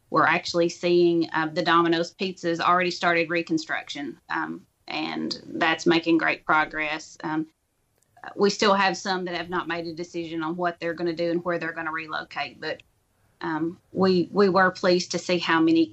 we're actually seeing uh, the Domino's Pizzas already started reconstruction, um, and that's making great progress. Um, we still have some that have not made a decision on what they're going to do and where they're going to relocate, but um, we we were pleased to see how many